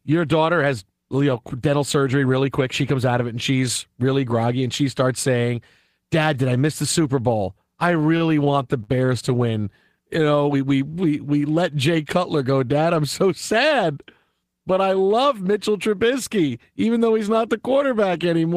your daughter, has you know dental surgery really quick. She comes out of it and she's really groggy and she starts saying, "Dad, did I miss the Super Bowl? I really want the Bears to win." You know, we we we we let Jay Cutler go, Dad. I'm so sad. But I love Mitchell Trubisky, even though he's not the quarterback anymore.